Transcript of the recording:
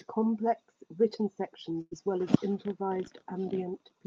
complex written sections as well as improvised ambient